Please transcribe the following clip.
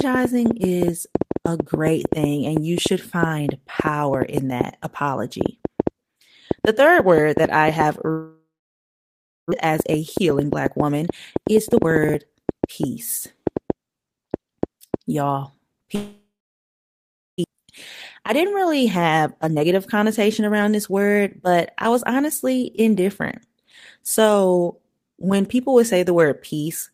Apologizing is a great thing, and you should find power in that apology. The third word that I have as a healing Black woman is the word peace. Y'all, I didn't really have a negative connotation around this word, but I was honestly indifferent. So when people would say the word peace